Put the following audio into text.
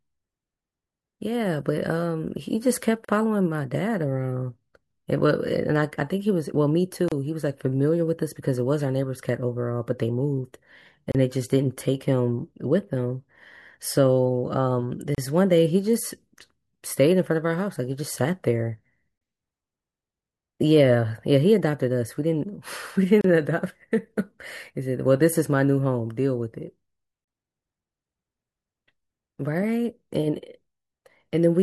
Yeah, but um, he just kept following my dad around. It was, and I, I think he was, well, me too. He was like familiar with us because it was our neighbor's cat overall, but they moved and they just didn't take him with them. So, um, this one day he just stayed in front of our house. Like he just sat there. Yeah, yeah, he adopted us. We didn't, we didn't adopt him. He said, well, this is my new home. Deal with it. Right? And And then we